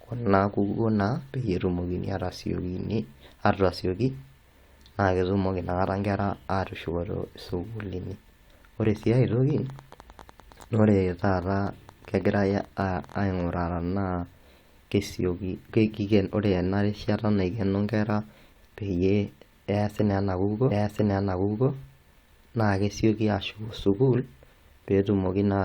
ena kukuo naa, peyie etumoki aatasioki, naa ketumoki inakata, nkera aatushukokino sukuulini. ore sii ae toki ore, taata kegirae aeng'uraa tenaa. ore ena risata naikeno nkera peyie eesi naa ena kukuo naa kesioki ashuko sukuul pee etumoki naa